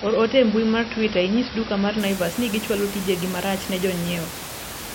or ote e mbui mar twita inyis duka mar naivas ni gichwalo tijegi marach ne jonyiewo